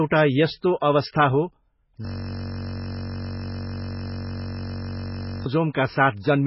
एउटा यस्तो अवस्था हो क्रोमोजोमका साथ